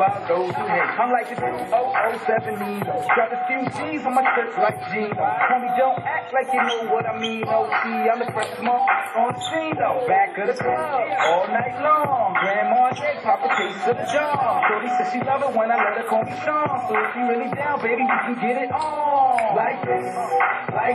about those who hate. I'm like the 007 Nino, grab a few G's on my chest like Gino. Homie, don't act like you know what I mean, OT. I'm expressing my on the though. Back of the club, all night long. Grandma Drake, pop a case of the jaw." Shorty says she love it when I let her call me Sean. So if you really down, baby, you can get it on. Like this, like